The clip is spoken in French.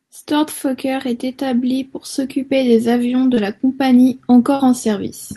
Stork Fokker est établie pour s'occuper des avions de la compagnie encore en service.